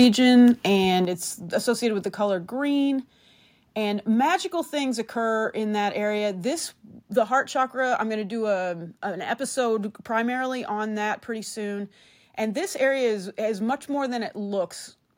region and it's associated with the color green and magical things occur in that area this the heart chakra i'm going to do a an episode primarily on that pretty soon and this area is is much more than it looks